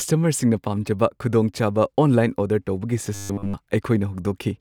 ꯀꯁꯇꯃꯔꯁꯤꯡꯅ ꯄꯥꯝꯖꯕ ꯈꯨꯗꯣꯡꯆꯥꯕ ꯑꯣꯟꯂꯥꯏꯟ ꯑꯣꯔꯗꯔ ꯇꯧꯕꯒꯤ ꯁꯤꯁꯇꯦꯝ ꯑꯃ ꯑꯩꯈꯣꯏꯅ ꯍꯧꯗꯣꯛꯈꯤ ꯫